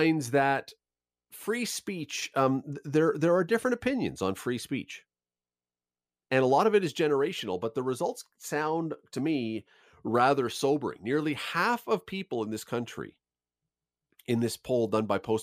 that free speech um, there there are different opinions on free speech and a lot of it is generational but the results sound to me rather sobering nearly half of people in this country in this poll done by